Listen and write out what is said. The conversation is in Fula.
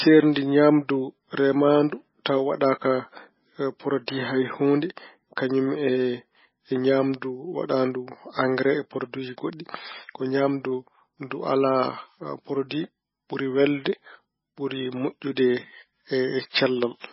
Seerdi ñaamdu remaandu tawa waɗata porodi hay huunde kañum e ñaamde waɗaandu aggere, porodiiji goɗɗi ko ñaamdu ndu alaa porodi ɓuri welde, ɓuri moƴƴude e cellal.